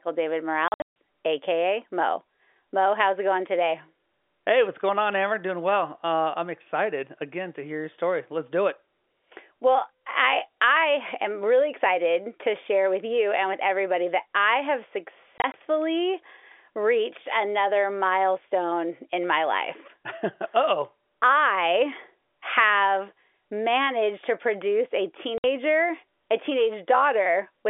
David Morales, AKA Mo. Mo, how's it going today? Hey, what's going on, Amber? Doing well. Uh, I'm excited again to hear your story. Let's do it. Well, I I am really excited to share with you and with everybody that I have successfully reached another milestone in my life. oh. I have managed to produce a teenager, a teenage daughter with